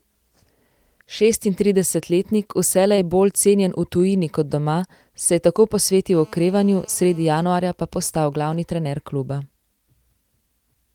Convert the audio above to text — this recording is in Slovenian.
Šestintridesetletnik, vselej bolj cenjen v tujini kot doma, se je tako posvetil okrevanju, sredi januarja pa postal glavni trener kluba.